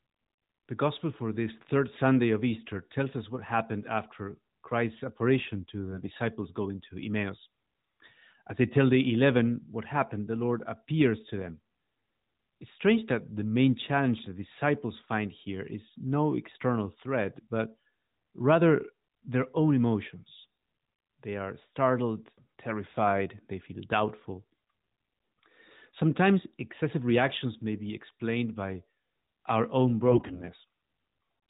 The gospel for this third Sunday of Easter tells us what happened after Christ's apparition to the disciples going to Emmaus. As they tell the eleven what happened, the Lord appears to them. It's strange that the main challenge the disciples find here is no external threat, but rather their own emotions. They are startled, terrified, they feel doubtful. Sometimes excessive reactions may be explained by our own brokenness.